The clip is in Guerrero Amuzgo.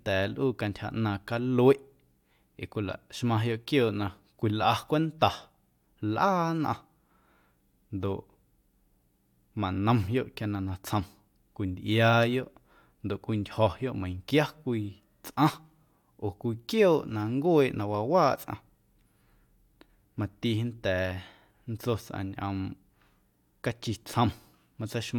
nnda̱a̱ nlꞌuu cantyja ꞌnaaⁿ calueꞌ ee cwilaxmaⁿyoꞌ quiooꞌ na cwilꞌa cwenta lꞌaa nnꞌaⁿ ndoꞌ manomyoꞌ quia na natsjom cwintꞌiaayoꞌ ndoꞌ cwintyjo̱yoꞌ meiⁿnquia cwii tsꞌaⁿ oo cwii quiooꞌ na nncueeꞌ na wawaaꞌ tsꞌaⁿ mati nnda̱a̱ nntso tsꞌaⁿ ñꞌoomꞌ cachitsjom matseixmaⁿyoꞌ